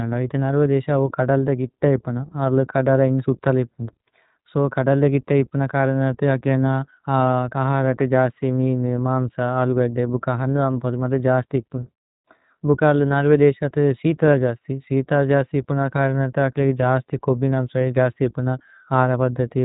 ഇതേ നര്വ। ദേശ വോ കദല്ദ ഗിത്ത ഇപന അര്ല കദല ഇന്। സുതല ഇപന സോ കദല്ദ ഗിത്ത ഇപന കരനരത। ഏക് ലേന ആഹരത ജസ്തി മീനി മാമ്സ അലുഗദ്ദേ। ബുക ഹന്നു അമ്പോല മദ ജസ്തി ഇപന ഭുക അര്ല। നര്വ ദേശ ത ശീതല ജസ്തി ശീതല ജസ്തി। ഇപന കരനരത ഏക് ലേന ജസ്തി കോബിനാമ്സ ജസ്തി। ഇപന ആഹര പദ്ധതി